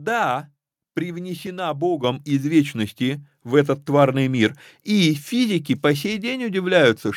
вода привнесена Богом из вечности в этот тварный мир. И физики по сей день удивляются,